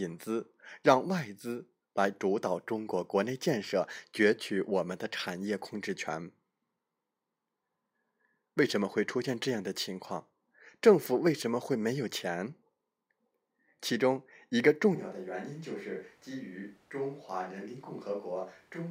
引资，让外资来主导中国国内建设，攫取我们的产业控制权。为什么会出现这样的情况？政府为什么会没有钱？其中一个重要的原因就是基于《中华人民共和国中